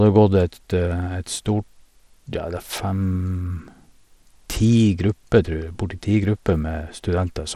har det gått et et stort, ja, det er fem ti grupper, tror jeg, borte i ti grupper med studenter